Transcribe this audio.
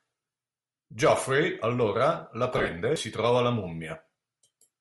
Geoffrey, allora, la prende si trova la mummia.